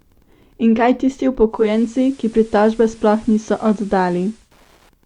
In kaj tisti upokojenci, ki pritožbe sploh niso oddali?